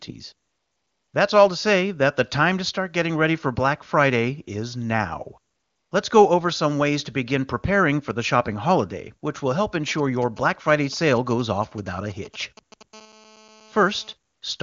entities. That's all to say that the time to start getting ready for Black Friday is now. Let's go over some ways to begin preparing for the shopping holiday, which will help ensure your Black Friday sale goes off without a hitch. First, start